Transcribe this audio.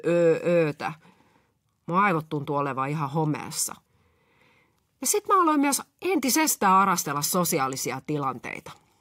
öö, öötä. Mun aivot tuntui olevan ihan homeessa. Ja sitten mä aloin myös entisestään arastella sosiaalisia tilanteita.